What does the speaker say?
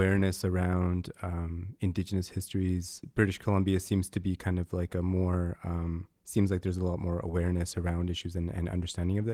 awareness around um, Indigenous histories, British Columbia seems to be kind of like a more um, seems like there's a lot more awareness around issues and, and understanding of that